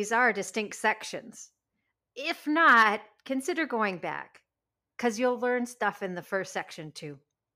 are distinct sections. If not, consider going back because you'll learn stuff in the first section too.